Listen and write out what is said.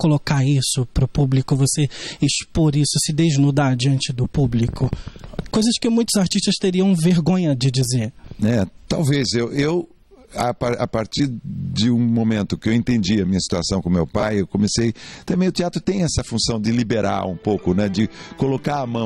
colocar isso para o público, você expor isso, se desnudar diante do público? Coisas que muitos artistas teriam vergonha de dizer. É, talvez. Eu, eu a, a, partir de um momento que eu entendi a minha situação com meu pai, eu comecei. Também o teatro tem essa função de liberar um pouco, né? De colocar a mão